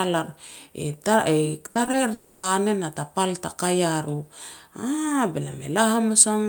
ar, e tare-tarei er kanen na ta pal ta ka ia ru." "Aah." Be lam e la hamas mum,